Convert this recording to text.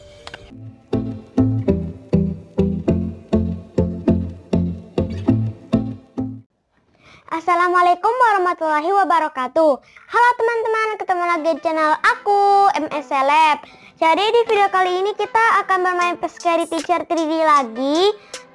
Assalamualaikum warahmatullahi wabarakatuh Halo teman-teman, ketemu lagi di channel aku, MS Celeb jadi di video kali ini kita akan bermain Scary Teacher 3D lagi